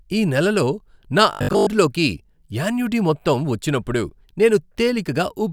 ఈ నెలలో నా ఎకౌంటులోకి యాన్యుటీ మొత్తం వచ్చినప్పుడు నేను తేలికగా